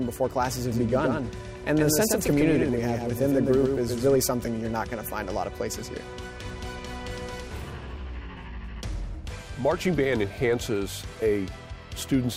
before classes have begun. And the sense of community that we have within the group is really something you're not going to find a lot of places here. Marching band enhances a student's